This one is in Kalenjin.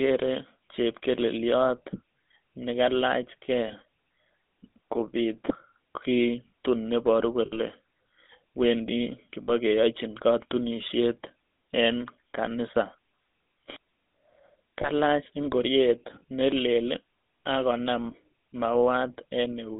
kere chepkelelyot nekailach gee kobit kitun neiboruu kole wendi kopokeyochi kotunishet en kanisaa, kailach ingoriet nelel ak koman mauwan en